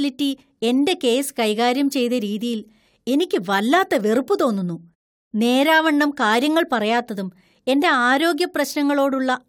Facility എന്‍റെ case കൈകാര്യം ചെയ്ത രീതിയിൽ എനിക്ക് വല്ലാത്ത വെറുപ്പ് തോന്നുന്നു. നേരാവണ്ണം കാര്യങ്ങൾ പറയാത്തതും എന്‍റെ ആരോഗ്യപ്രശ്നങ്ങളോടുള്ള